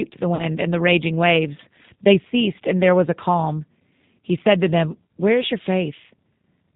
the wind and the raging waves. They ceased, and there was a calm. He said to them, Where's your faith?